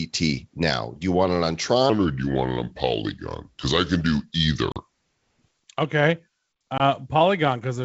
now. Do you want it on Tron or do you want it on Polygon? Because I can do either. Okay. Uh, Polygon, because